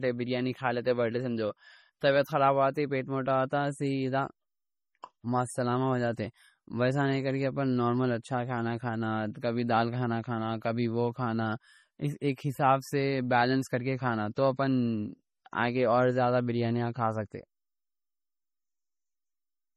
بریانی کھا لیتے تو طبیعت خراب ہو جاتی۔ پیٹ موٹا آتا ہے۔ نورمل اچھا کھانا کھانا، کبھی دال کھانا، کبھی وہ کھانا، ایک حساب سے بیلنس کر کے کھانا، تو اپن آگے اور زیادہ بریانی کھا سکتے ہیں.